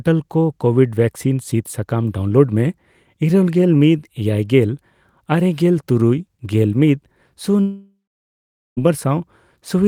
portal ᱠᱷᱚᱱ covid vaccine ᱥᱤᱫ ᱥᱟᱠᱟᱢ ᱰᱟᱣᱩᱱᱞᱳᱰ ᱢᱮ ᱤᱨᱟᱹᱞᱜᱮᱞ ᱢᱤᱛ ,ᱮᱭᱟᱭᱜᱮᱞ ,ᱟᱨᱮᱝᱮᱞ ᱛᱩᱨᱩᱭ, ᱜᱮᱞ ᱢᱤᱛ ,ᱥᱩᱱ ᱱᱚᱢᱵᱚᱨ ᱥᱟᱣ ᱥᱩᱵᱤᱫᱷ